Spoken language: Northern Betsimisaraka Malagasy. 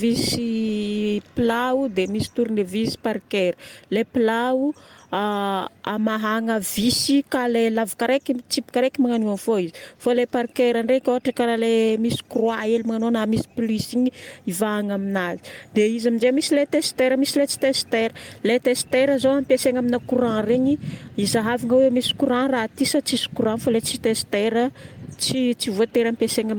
plat o, dia misy tournevis parker. Ilay plat o, amahagna vis ka le lavaka araiky, mitsipika araiky magnaniô fôhy. Fô le parker ndraiky ôhatra ka le misy croix hely ma nao na le misy plus igny ivahagna aminazy. Dia izy amizay misy le testeur misy le tsy testeur. Lay testeur zao ampiasaigna amina courant regny izahavagna hoe misy courant raha ty sa tsisy courant fô lay tsy testeur tsy, tsy voatery ampiasaigna